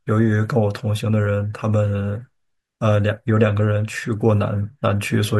由于跟我同行的人，他们呃两有两个人去过南南区，所